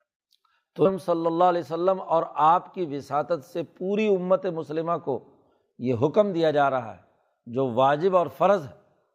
تو صلی اللہ علیہ و سلم اور آپ کی وساطت سے پوری امت مسلمہ کو یہ حکم دیا جا رہا ہے جو واجب اور فرض ہے